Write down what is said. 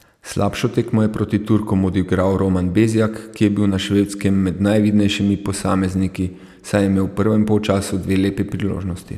Slabšo tekmo je proti Turkom odigral Roman Bezjak, ki je bil na Švedskem med najvidnejšimi posamezniki, saj je imel v prvem polčasu dve lepi priložnosti.